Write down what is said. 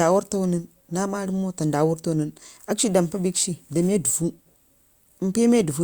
wərtau nən, sai dayi nakshi dampi bikshi da miya dəvuu impe ii miya dəvuu